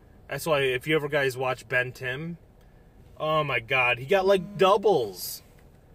That's why if you ever guys watch Ben Tim, oh my god, he got like mm. doubles.